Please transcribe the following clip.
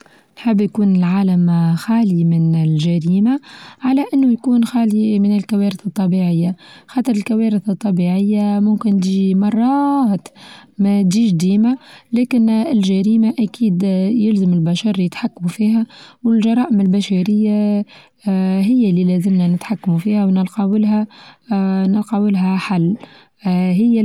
حابة يكون العالم خالي من الجريمة على أنه يكون خالي من الكوارث الطبيعية، خاطر الكوارث الطبيعية ممكن تچي مراااات ما تچيش ديما لكن الچريمة أكيد آآ يلزم البشر يتحكموا فيها، والچرائم البشرية آآ هي اللي لازمنا نتحكمو فيها ونلقاو لها آآ نقاولها حل آآ هي